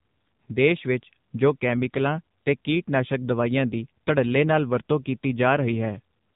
ਦੇਸ਼ ਵਿੱਚ ਜੋ ਕੈਮੀਕਲਾਂ ਤੇ ਕੀਟ ਨਾਸ਼ਕ ਦਵਾਈਆਂ ਦੀ ਧੱੜਲੇ ਨਾਲ ਵਰਤੋਂ ਕੀਤੀ ਜਾ ਰਹੀ ਹੈ।